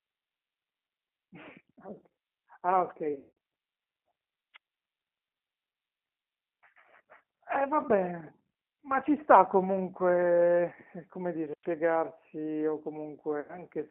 Ah, ok. Eh, va bene, ma ci sta comunque, eh, come dire, piegarsi o comunque anche